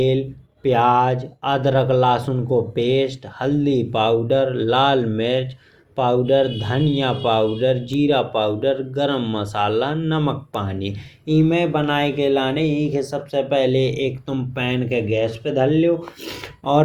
तेल, प्याज, अदरक, लहसुन को पेस्ट। हल्दी पाउडर, लाल मिर्च पाउडर, धनिया पाउडर, गरम मसाला, जीरा पाउडर, नमक पानी। एके बनाए के लाने सबसे पहले तुम एक पैन खे गैस पर धार लेयो। और